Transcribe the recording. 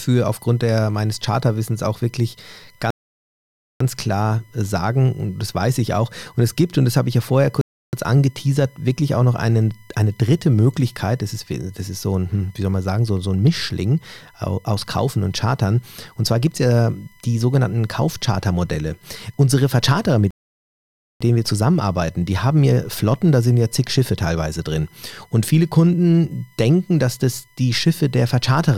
dafür aufgrund der, meines Charterwissens auch wirklich ganz klar äh, sagen und das weiß ich auch. Und es gibt, und das habe ich ja vorher kurz angeteasert, wirklich auch noch einen, eine dritte Möglichkeit. Das ist, das ist so ein, hm, wie soll man sagen, so, so ein Mischling aus Kaufen und Chartern. Und zwar gibt es ja die sogenannten Kaufchartermodelle. Unsere Vercharterer, mit denen wir zusammenarbeiten, die haben ja Flotten, da sind ja zig Schiffe teilweise drin. Und viele Kunden denken, dass das die Schiffe der Vercharterer